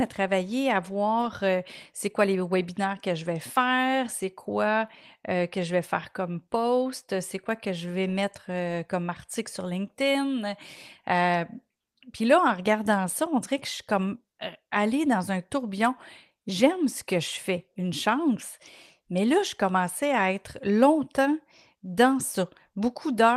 travailler à voir euh, c'est quoi les webinaires que je vais faire, c'est quoi euh, que je vais faire comme post, c'est quoi que je vais mettre euh, comme article sur LinkedIn. Puis là, en regardant ça, on dirait que je suis comme allée dans un tourbillon. J'aime ce que je fais, une chance. Mais là, je commençais à être longtemps dans ça, beaucoup